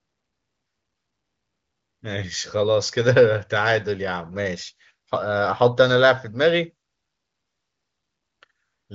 ماشي خلاص كده تعادل يا عم ماشي ح- آه، احط انا لاعب في دماغي